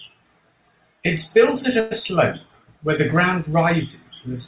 It is built at a slope, where the ground rises to the